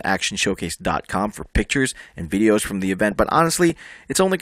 urbanactionshowcase.com for pictures and videos from the event, but honestly, it's only going